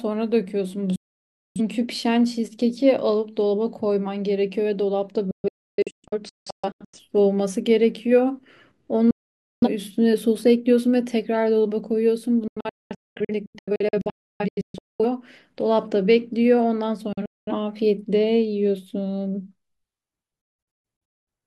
sonra döküyorsun bu Çünkü pişen cheesecake'i alıp dolaba koyman gerekiyor ve dolapta böyle bir üç dört saat soğuması gerekiyor. Ondan üstüne sosu ekliyorsun ve tekrar dolaba koyuyorsun. Bunlar tekrar birlikte böyle bayağı bir soğuyor. Dolapta bekliyor. Ondan sonra afiyetle yiyorsun.